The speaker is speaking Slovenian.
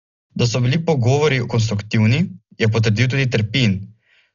Da so bili pogovori konstruktivni, je potrdil tudi Terpin: